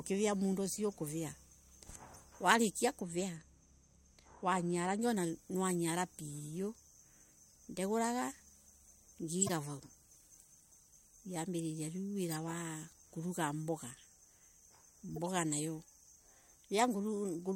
kanini walikia kuvia wanyora ndegoraga ngiiga vau ngiambililiawira wa kuluga mboga, mboga nayo ni ya